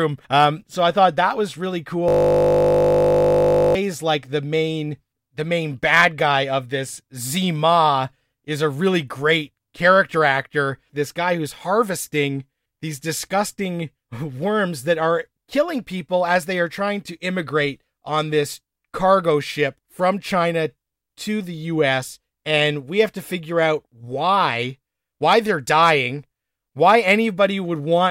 room. Um, so I thought that was really cool. plays like the main the main bad guy of this Zima is a really great character actor. This guy who's harvesting these disgusting worms that are killing people as they are trying to immigrate on this cargo ship from China to the US and we have to figure out why why they're dying, why anybody would want